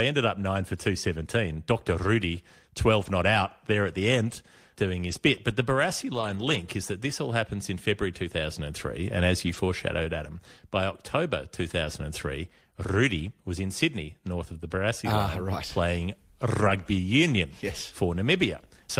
ended up nine for 217. Dr. Rudy 12 not out there at the end doing his bit. But the Barassi line link is that this all happens in February 2003, and as you foreshadowed, Adam, by October 2003, Rudy was in Sydney, north of the Barassi ah, line, right. playing rugby union yes. for Namibia. So